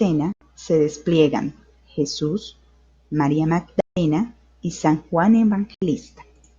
escena se despliegan Jesús, María Magdalena y San Juan Evangelista.